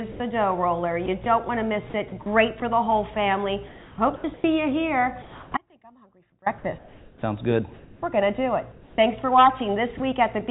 the dough roller. You don't want to miss it. Great for the whole family. Hope to see you here. I breakfast. Sounds good we're going to do it. Thanks for watching This Week at the